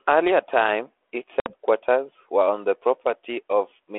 earlier time its headquarters were on the property of